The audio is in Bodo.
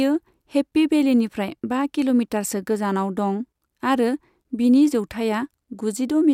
हेप्पी भेलिनिफ्राय बा किल'मिटारसो गोजानाव दं आरो बिनि जौथाया गुजिद'